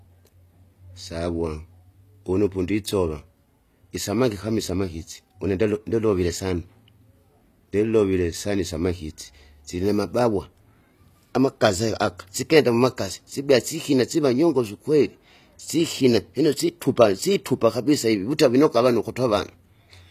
sawa unu pundisova, isamaki kama isamaki isi une ndalo- ndalovie sana, ndilovile sana isamaki isi, silinamabawa amakase aka sikenda mumakase, sibea sikina siva nyongosu kweli, sikina lino situpa situpa kabisa ivi vuta vinokwa avanu ukutova,